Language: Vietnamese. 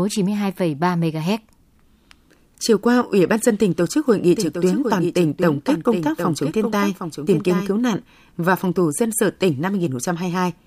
92,3 MHz. Chiều qua, Ủy ban dân tỉnh tổ chức hội nghị trực tuyến toàn tỉnh tổng kết công tác phòng chống thiên tai, tìm kiếm cứu nạn và phòng thủ dân sự tỉnh năm 2022,